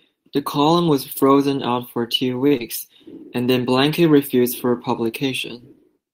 The column was frozen out for two weeks and then blanket-refused for publication.